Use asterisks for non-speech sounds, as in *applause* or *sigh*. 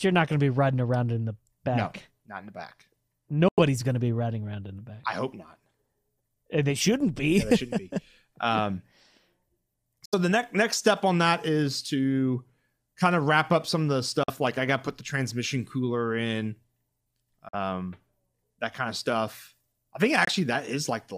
you're not going to be riding around in the back. No, not in the back. Nobody's going to be riding around in the back. I hope not. Uh, they shouldn't be. yeah, they shouldn't be. *laughs* Um, so the next next step on that is to kind of wrap up some of the stuff. Like I got to put the transmission cooler in, um, that kind of stuff. I think actually that is like the